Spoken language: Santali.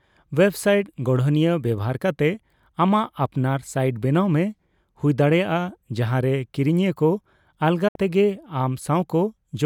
ᱳᱭᱮᱵᱥᱟᱭᱤᱴ ᱜᱚᱲᱦᱚᱱᱤᱭᱟᱹ ᱵᱮᱣᱦᱟᱨ ᱠᱟᱛᱮ ᱟᱢᱟᱜ ᱟᱯᱱᱟᱨ ᱥᱟᱭᱤᱴ ᱵᱮᱱᱟᱣ ᱢᱮ, ᱦᱩᱭᱫᱟᱲᱮᱭᱟᱜᱼᱟ ᱡᱟᱦᱟᱨᱮ ᱠᱤᱨᱤᱧᱤᱭᱟᱹ ᱠᱚ ᱟᱞᱜᱟᱛᱮᱜᱮ ᱟᱢ ᱥᱟᱣ ᱠᱚ